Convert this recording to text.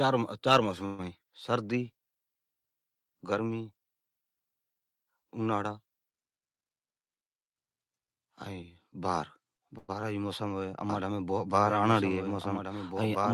چار موسمان ھی، سردی، گرمی، اونھاڑا ائین بھار۔ بھارا جی موسم ھمین آڑاڑین ہے۔ ائین امانٹھ، اٹھی